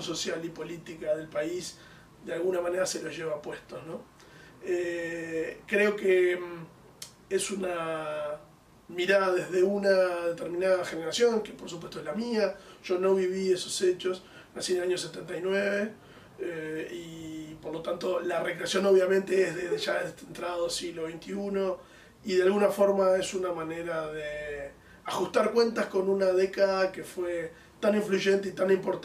social y política del país de alguna manera se lo lleva puesto. ¿no? Eh, creo que mm, es una mirada desde una determinada generación, que por supuesto es la mía, yo no viví esos hechos, nací en el año 79 eh, y por lo tanto la recreación obviamente es desde ya entrado siglo XXI, y de alguna forma es una manera de ajustar cuentas con una década que fue tan influyente y tan importante